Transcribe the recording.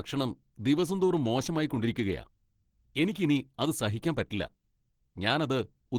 ഭക്ഷണം ദിവസം തോറും മോശമായിക്കൊണ്ടിരിക്കുകയാ. എനിക്ക് ഇനി അത് സഹിക്കാൻ പറ്റില്ല, ഞാൻ അത്